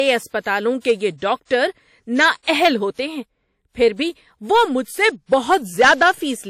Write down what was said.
اسپتالوں کے یہ ڈاکٹر نااہل ہوتے ہیں، پھر بھی وہ مجھ سے بہت زیادہ فیس